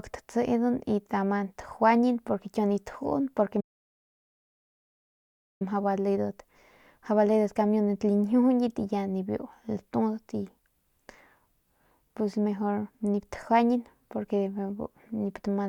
tatsidan y tamanan tajuayan porque kiua nip tajun mjau mjau baledat kamiunat lañjiujuñit y ya nibiu latudat y pus mejor nip tajañan porque bijiy bu nip tamanan